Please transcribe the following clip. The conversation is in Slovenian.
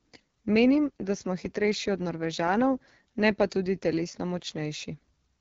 Menim, da smo hitrejši od Norvežanov, ne pa tudi telesno močnejši.